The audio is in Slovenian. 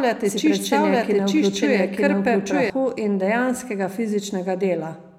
Si predstavljate čiščenje, ki ne vključuje krpe, prahu in dejanskega fizičnega dela?